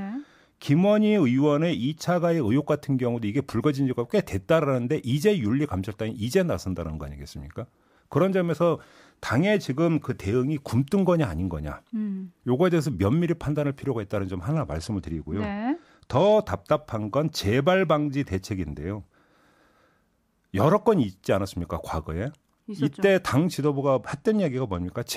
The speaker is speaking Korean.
김원희 의원의 2차 가해 의혹 같은 경우도 이게 불거진 지가 꽤 됐다라는데 이제 윤리 감찰단이 이제 나선다는 거 아니겠습니까? 그런 점에서 당의 지금 그 대응이 굼뜬 거냐 아닌 거냐 음. 요거에 대해서 면밀히 판단할 필요가 있다는 점 하나 말씀을 드리고요. 네. 더 답답한 건 재발 방지 대책인데요. 여러 건이 있지 않았습니까 과거에? 있었죠. 이때 당 지도부가 했던 얘기가 뭡니까?